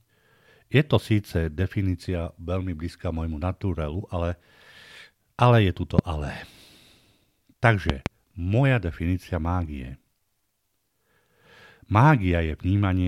Je to síce definícia veľmi blízka môjmu naturelu, ale, ale je tu to ale. Takže moja definícia mágie – Mágia je vnímanie,